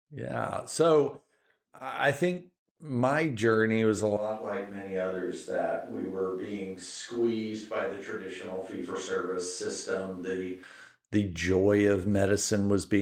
Yeah. So I think my journey was a lot like many others that we were being squeezed by the traditional fee for service system. The the joy of medicine was being